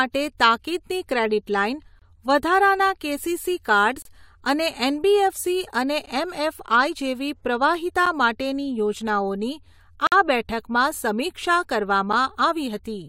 માટે તાકીદની credit line, વધારાના કેસીસી કાર્ડઝ અને એનબીએફસી અને એમએફઆઈ જેવી પ્રવાહિતા માટેની યોજનાઓની આ બેઠકમાં સમીક્ષા કરવામાં આવી હતી.